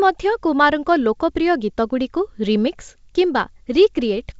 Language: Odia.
ମଧ୍ୟ କୁମାରଙ୍କ ଲୋକପ୍ରିୟ ଗୀତଗୁଡ଼ିକୁ ରିମିକ୍ସ କିମ୍ବା ରିକ୍ରିଏଟ୍